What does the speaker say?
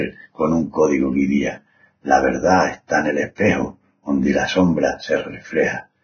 con un códigu qu'izía: "La verdá está nel espeju, ondi la sombra se refrexa".